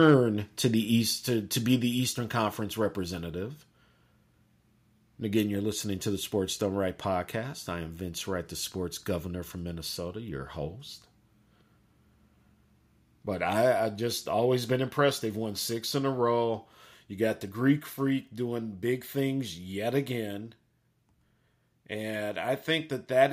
to the east to, to be the eastern conference representative and again you're listening to the sports done right podcast i am vince wright the sports governor from minnesota your host but i i just always been impressed they've won six in a row you got the Greek Freak doing big things yet again. And I think that that